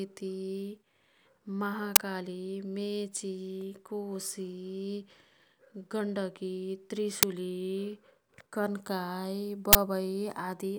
सेती, महाकाली, मेची, कोशी, गण्डकी, त्रिशुली, कन्काई, बबई आदि